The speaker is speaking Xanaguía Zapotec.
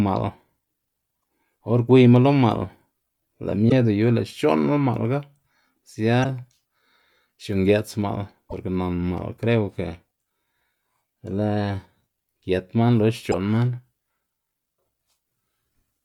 ma'l or gwiyma lo ma'l lë' miedo yu lë' xc̲h̲o'nla ma'lga sia xiungëts ma'l porke nan ma'l kreo ke be le gët man lox xc̲h̲o'n man.